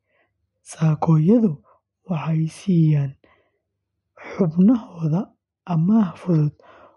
SACCO-yadu waxay siiyaan xubnahooda amaah fudud